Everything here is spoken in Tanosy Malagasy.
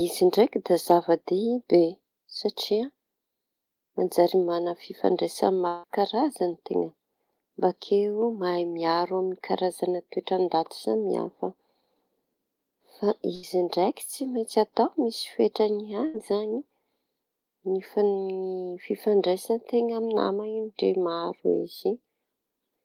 izy ndraiky da zava-dehibe; manjary mana fifandraisa maro karaza teña, bakeo mahay miaro amin'ny toetra ndaty samihafa. Fa izy ndraiky tsy maintsy atao misy fetrany ihany izañy nef - ny fifandraisan-teña amin'ny nama-dre maro izy